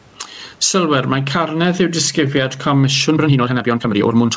Sylwer mai carnedd yw disgrifiad Comisiwn Brenhinol Henebion Cymru o'r mwnt hwn.